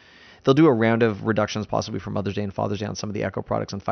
They'll do a round of reductions possibly for Mother's Day and Father's Day on some of the Echo products and Fire